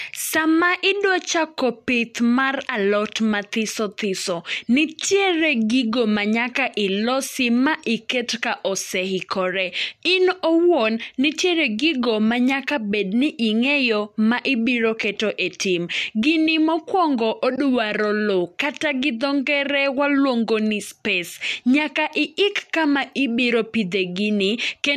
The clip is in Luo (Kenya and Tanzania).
Sama idwa chako pith mar alot mathiso thiso, nitiere gigo ma nyaka ilosi ma iket ka oseikore. In owuon nitiere gigo ma nyaka bedni ing'eyo ma ibiro keto e tim. Gini mokwongo odwaro lo, kata gi dho ngere waluongo ni space. Nyaka iik kama ibiro pidhe gini,